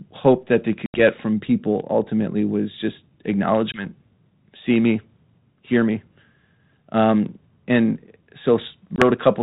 hoped that they could get from people. Ultimately, was just acknowledgement, see me, hear me, um, and so wrote a couple